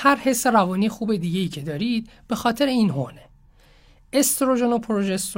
هر حس روانی خوب دیگه ای که دارید به خاطر این هورمونه. استروژن و پروژسترون